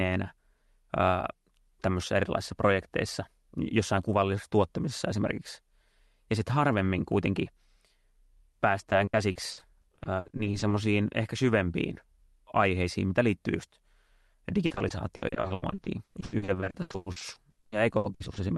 välineenä ää, tämmöisissä erilaisissa projekteissa, jossain kuvallisessa tuottamisessa esimerkiksi. Ja sitten harvemmin kuitenkin päästään käsiksi ää, niihin semmoisiin ehkä syvempiin aiheisiin, mitä liittyy just digitalisaatioon ja ohjelmointiin, just yhdenvertaisuus ja ekologisuus